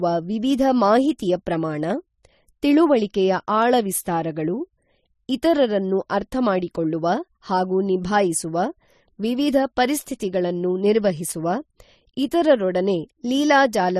ವಿವಿಧ ಮಾಹಿತಿಯ ಪ್ರಮಾಣ, ತಿಳುವಳಿಕೆಯ ಆಳವಿಸ್ತಾರಗಳು, ಇತರರನ್ನು ಅರ್ಥ ಮಾಡಿಕೊಳ್ಳುವ ಹಾಗೂ ನಿಭಾಯಿಸುವ, ವಿವಿಧ ಪರಿಸ್ಥಿತಿಗಳನ್ನು ನಿರ್ವಹಿಸುವ, ಇತರರೊಡನೆ ಲೀಲಾಜಾಲವಾಗಿ